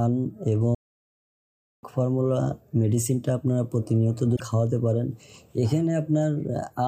এবং ফর্মুলা মেডিসিনটা আপনারা প্রতিনিয়ত খাওয়াতে পারেন এখানে আপনার